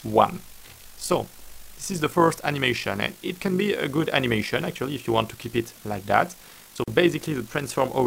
So this is the first animation and it can be a good animation actually if you want to keep it like that. So basically the transform